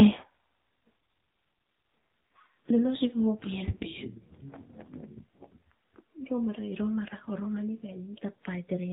nono sipo pen pep. Iro mara iro mara oro mani pai nimu tap paitai